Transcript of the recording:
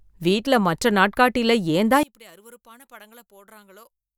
வீட்ல மற்ற நாட்காட்டில ஏன்தான் இப்படி அருவருப்பான படங்கள போடுறாங்களோ?